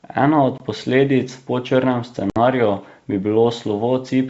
Ena od posledic po črnem scenariju bi bilo slovo